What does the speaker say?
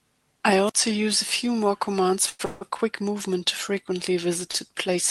I also use a few more commands for quick movement to frequently visited places.